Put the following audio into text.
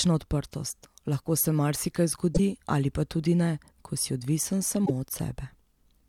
odprtost, lahko se marsikaj zgodi ali pa tudi ne, ko si odvisen samo od sebe.